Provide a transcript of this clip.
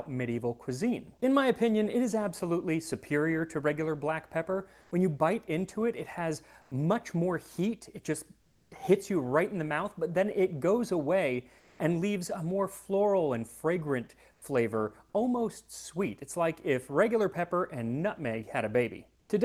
medieval cuisine. In my opinion, it is absolutely superior to regular black pepper. When you bite into it, it has much more heat. It just hits you right in the mouth, but then it goes away and leaves a more floral and fragrant flavor, almost sweet. It's like if regular pepper and nutmeg had a baby. Today